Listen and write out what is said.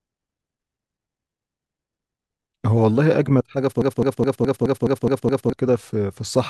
هو والله اجمد حاجه في كده في في الصحراء